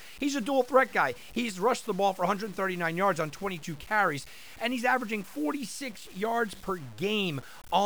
he's a dual threat guy. He's rushed the ball for 139 yards on 22 carries, and he's averaging 46 yards per game on